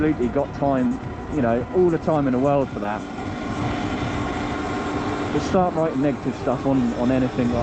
got time, you know, all the time in the world for that. But start writing negative stuff on, on anything that